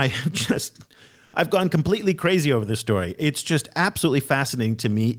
have just I've gone completely crazy over this story. It's just absolutely fascinating to me.